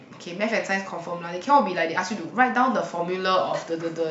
okay Math and Science confirm lah they cannot be like they ask you to write down the formula of duh duh duh